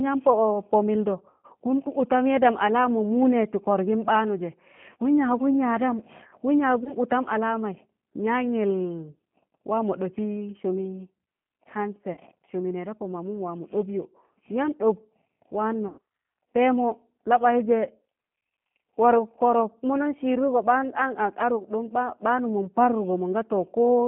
yaan pọ-pọ mịldọ kụm ụtam yaddam alaman mụụ ne tị kọrọkụm ɓaanụịje kụm yaj kụm yadam kụm yaj ụtam alamai nyan yịl wam mọ ɗọpị sụmi handset sumị nẹ da pọ mamụm wamu dobyo nyan ɗọp waannọ pẹẹmọ labaịje warụk kọrọk mọnọṇ sịdụd gọ ɓaan an ak adụk ɓanum mọn parụtgọ monga to